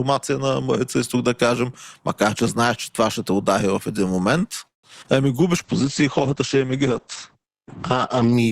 на Марица изток, да кажем, макар че знаеш, че това ще те удари в един момент, ами губиш позиции и хората ще емигрират. А, ами